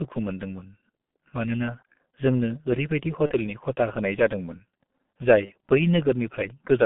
दुखु मोनदोंमोन, मानोना जोंनो ओरैबायदि ह'टेलनि खथा होनाय जादोंमोन, जाय बै नोगोरनिफ्राय